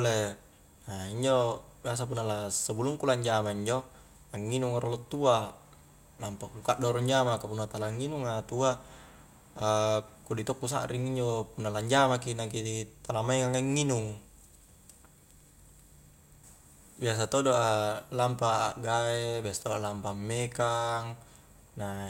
pole, injo biasa punna la sebelungku lanjama injo anginunga rolo tuak nampa ku kaddoro anjama kapunna tala nginunga tuak kodi to ku sakring injo punna lanjamaki na ki tala maing nginung biasa todo' a lampa akgae biasa to a lampa ammekang na